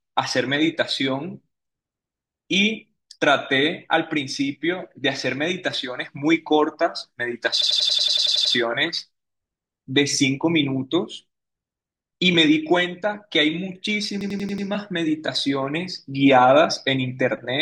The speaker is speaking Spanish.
a hacer meditación y traté al principio de hacer meditaciones muy cortas, meditaciones de cinco minutos y me di cuenta que hay muchísimas meditaciones guiadas en Internet